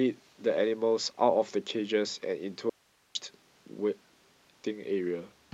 lead the animals out of the cages and into leashed waiting area